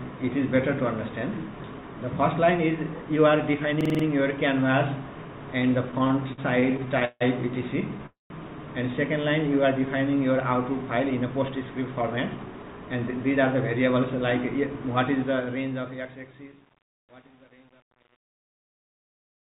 it is better to understand the first line is you are defining your canvas and the font size type etc and second line you are defining your output file in a PostScript format and th these are the variables like what is the range of x-axis, what is the range of y-axis etc. And then